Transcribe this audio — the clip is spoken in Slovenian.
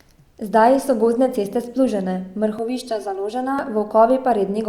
Zdaj so gozdne ceste splužene, mrhovišča založena, volkovi pa redni